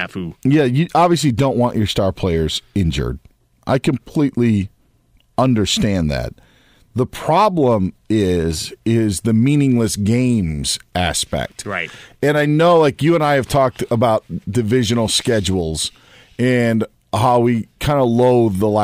snafu. Yeah, you obviously don't want your star players injured. I completely understand that. The problem is is the meaningless games aspect. Right. And I know like you and I have talked about divisional schedules and how we kind of loathe the